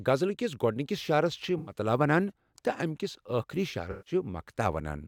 غزلہ کِس گۄڑنکس شعرس چھ مَطلَع ونان تہ اَمہِ کس ٲخری شعرس مَقطع ونان